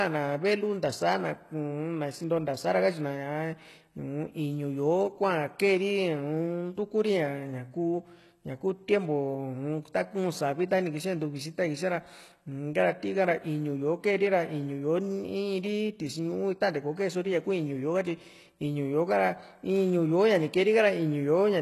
na velu ntasa na u-n na ni sinto ntasara katyina na ñaa uu-n iñu yó´o kua keeri uu-n ntukuri ña ñaku ñaku tiempu uun takuu´n savi ta nikisia ntuu visi tani kisia ra un ikara tika ra iñu yó´o kee ri ra iñu yó´o iin ri tisi´n ñuu itante kò´o kee so ri ñaku iñu yó´o ka tyi iñu yó´o kara iñu yó´o ña ni keeri ha´ra iñu yó´o ña